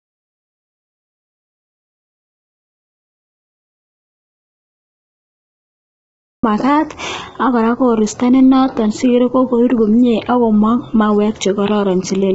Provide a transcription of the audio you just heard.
chemakat ak kora koristo nenoton sikere kokorur komie ak komong mauek chekororon